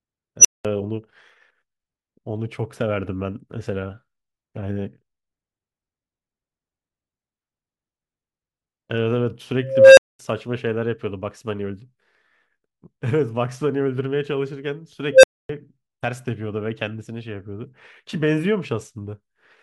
evet onu onu çok severdim ben mesela. Yani evet evet sürekli saçma şeyler yapıyordu. Bugs Bunny öldü. Evet, Bugs Bunny'i öldürmeye çalışırken sürekli böyle ters tepiyordu ve kendisini şey yapıyordu. Ki benziyormuş aslında.